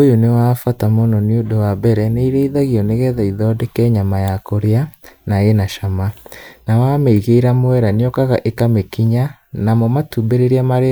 ũyũ nĩ wa bata mũno nĩ ũndũ wa mbere, nĩ irĩithagio nĩgetha ithondeke nyama ya kũrĩa, na ĩna cama, na wamĩigĩra mwera nĩyũkaga ĩkamĩkinya, namo matumbĩ rĩrĩa